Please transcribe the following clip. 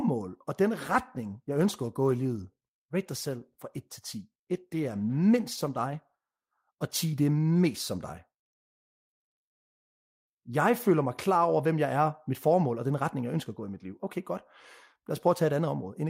formål og den retning, jeg ønsker at gå i livet. Rate dig selv fra 1 til 10. Et, det er mindst som dig, og ti, det er mest som dig. Jeg føler mig klar over, hvem jeg er, mit formål og den retning, jeg ønsker at gå i mit liv. Okay, godt. Lad os prøve at tage et andet område.